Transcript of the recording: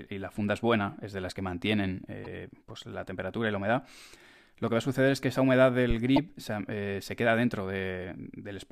la funda es buena, es de las que mantienen eh, pues la temperatura y la humedad, lo que va a suceder es que esa humedad del grip se, eh, queda dentro del